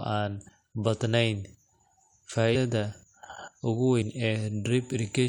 an badneyn fa'iidada ogu weyn drip irrigation